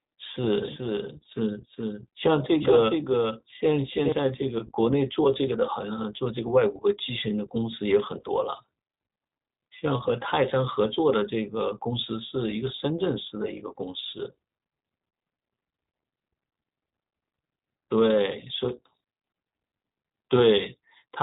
是是，像这个现现在这个国内做这个的，好像做这个外国和机器人的公司也很多了。像和泰山合作的这个公司是一个深圳市的一个公司，对，所以对它